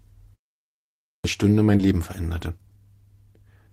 Stunde mein Leben veränderte.